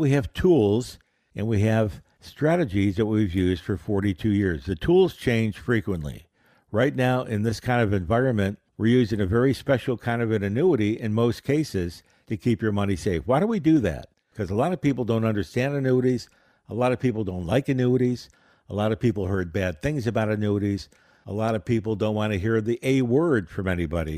we have tools and we have strategies that we've used for 42 years. The tools change frequently. Right now, in this kind of environment, we're using a very special kind of an annuity in most cases to keep your money safe. Why do we do that? Because a lot of people don't understand annuities. A lot of people don't like annuities. A lot of people heard bad things about annuities. A lot of people don't want to hear the A word from anybody